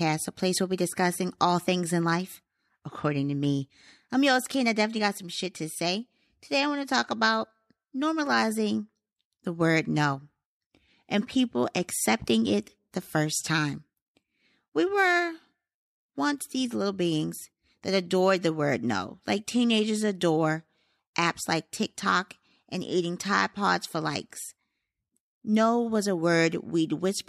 a place where we'll be discussing all things in life, according to me. I'm yours, Kane. I definitely got some shit to say. Today, I want to talk about normalizing the word no and people accepting it the first time. We were once these little beings that adored the word no, like teenagers adore apps like TikTok and eating Tide Pods for likes. No was a word we'd whisper